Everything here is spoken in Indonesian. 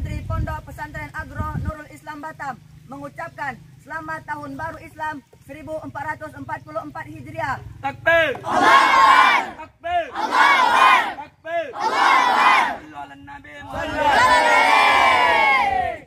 Pondok Pesantren Agro Nurul Islam Batam mengucapkan selamat tahun baru Islam 1444 Hijriah. Takbir. Akbar. Takbir. Akbar. Takbir. Allah Nabi Muhammad.